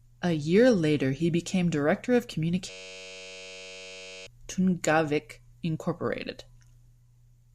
A year later, he became director of communications Tunngavik Incorporated.